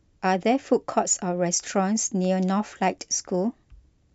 are there food courts or restaurants near Northlight School